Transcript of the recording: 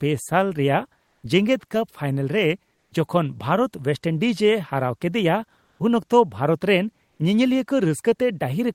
ᱥᱟᱞ ᱨᱮᱭᱟᱜ ᱡᱮᱜᱮᱫ ᱠᱟᱯ ᱯᱷᱟᱭᱱᱮᱞ ᱨᱮ ᱡᱚᱠᱷᱚᱱ ᱵᱷᱟᱨᱚᱛ ᱵᱮᱥᱴᱤᱱᱰᱤᱡ ᱮ ᱦᱟᱨᱟᱹᱣ ᱠᱮᱫᱮᱭᱟ ᱩᱱ ᱚᱠᱛᱚ ᱵᱷᱟᱨᱚᱛ ᱨᱮᱱ ᱧᱮᱧᱮᱞᱤᱭᱟᱹ ᱠᱚ ᱨᱟᱹᱥᱠᱟᱹᱛᱮ ᱰᱟᱹᱦᱤ